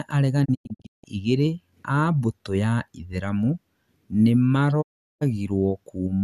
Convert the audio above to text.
aregani ngiri igĩrĩ a mbutũ ya itheramu nĩmaroragĩrwo kuma